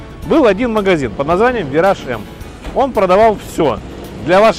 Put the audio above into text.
Был один магазин под названием «Вираж М». Он продавал все для ваших